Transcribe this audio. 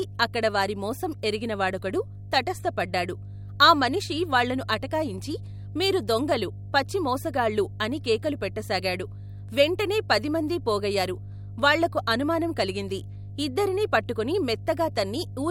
అక్కడ వారిమోసం ఎరిగినవాడొకడు తటస్థపడ్డాడు ఆ మనిషి వాళ్లను అటకాయించి మీరు దొంగలు పచ్చిమోసగాళ్లు అని కేకలు పెట్టసాగాడు వెంటనే పదిమందీ పోగయ్యారు వాళ్లకు అనుమానం కలిగింది ఇద్దరినీ పట్టుకుని మెత్తగా తన్ని